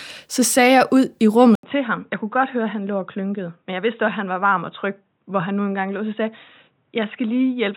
så sagde jeg ud i rummet til ham. Jeg kunne godt høre, at han lå og klynkede, men jeg vidste at han var varm og tryg, hvor han nu engang lå. Så sagde jeg skal lige hjælpe